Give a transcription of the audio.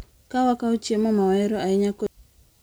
Ka wakawo chiemo ma wahero ahinya kod